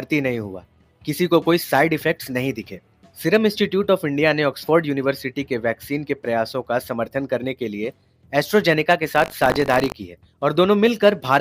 भर्ती नहीं हुआ किसी को कोई साइड इफेक्ट्स नहीं दिखे सीरम इंस्टीट्यूट ऑफ इंडिया ने ऑक्सफोर्ड यूनिवर्सिटी के वैक्सीन के प्रयासों का समर्थन करने के लिए एस्ट्रोजेनेका के साथ साझेदारी की है और दोनों मिलकर भारत